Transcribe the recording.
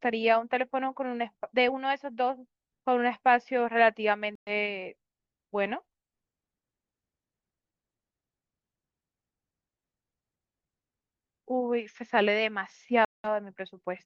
costaría un teléfono con un espa- de uno de esos dos con un espacio relativamente bueno? Uy, se sale demasiado de mi presupuesto.